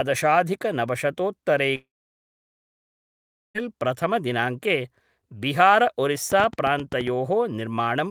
द्वादशाधिकनवशतोत्तरैकसहस्रतमस्य April प्रतमदिनाङ्के बिहारओरिस्साप्रान्तयोः निर्माणम्